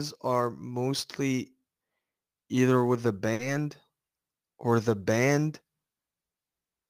are mostly either with the band or the band